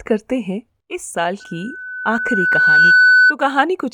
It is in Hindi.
करते हैं इस साल की आखिरी कहानी तो कहानी कुछ